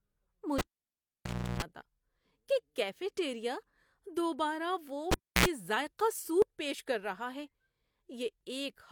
مجھے آتا کہ کیفے ٹیریا دوبارہ وہ ذائقہ سوپ پیش کر رہا ہے۔ یہ ایک